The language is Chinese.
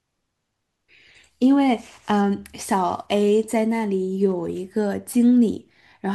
因为嗯，小 A 在那里有一个经理，然